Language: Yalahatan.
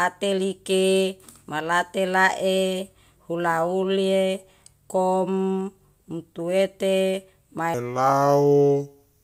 malatilike, malatilae hunaulie, kom, tuete, maelao